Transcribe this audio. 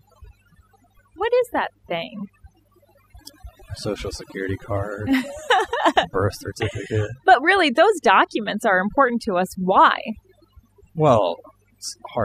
What is that thing? a social security card, a birth certificate. But really, those documents are important to us. Why? Well, it's hard